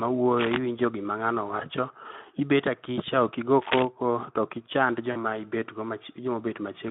wuoyo iwinjo gim ng'ano wacho, ibet akich ok igo koko to ok ichand joma obet machiegni